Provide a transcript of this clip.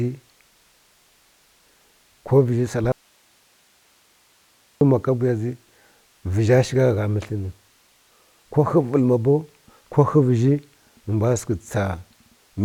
ko vəzhi salasu luma ka bwa tsi vəzha shi ka gha gha məl hən nwi ko həvəl ma bow ko həvəzhi ni mbw səkə tsa